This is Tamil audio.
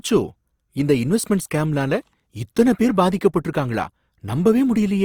இந்த இன்வெஸ்ட்மெண்ட் ஸ்கேம்னால இத்தன பேர் பாதிக்கப்பட்டிருக்காங்களா, நம்பவே முடியலயே